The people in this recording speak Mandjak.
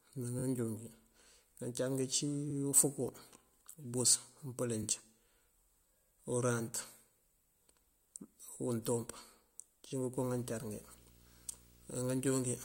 náaangaanjongi ací: ufúukú, ubus umpëlënc, orant, untuump unciwun ngënko ngaancarëngi mak ngaanjongi